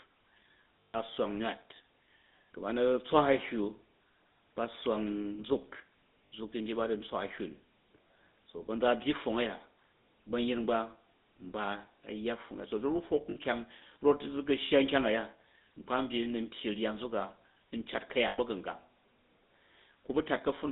ba sswang nywat ku ba nu tswa a̱hywu, ba sswang zuk zuk ji nji ba ra ntswa a̱hywu nu, ba̱nza a̱ byi pfong a̱ya, ba̱nyring ba nba a̱ yya pfongga̱ya, zu ru fok nkyang rot zugu̱ shya nkyang a̱ya, zuru fok nkyang rof zu gu̱ shya nkyang a̱ya, nkpa nbyi n nuntyi rya nzuka n cat ku̱yak ba̱gungang, ku̱yak